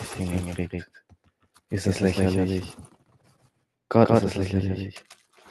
echt nicht hingekriegt. Ist das lächerlich. Gott, ist das lächerlich.